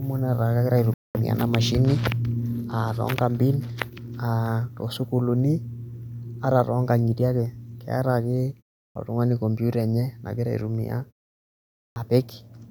kumok naa kegira aitumiya ena mashini aa too inkampin, too sukuulini ata too inkang'itie ake eta ake oltungani kompuita enye nagira aitumiya, apik